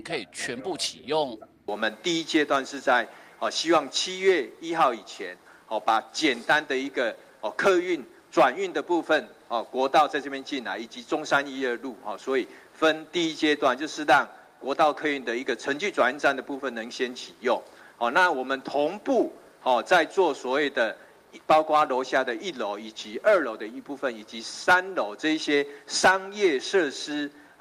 可以全部启用。我们第一阶段是在哦，希望七月一号以前，哦，把简单的一个哦客运转运的部分哦，国道在这边进来，以及中山一二路哦，所以分第一阶段就适当国道客运的一个城际转运站的部分能先启用。哦，那我们同步。哦，在做所谓的，包括楼下的一楼以及二楼的一部分，以及三楼这一些商业设施，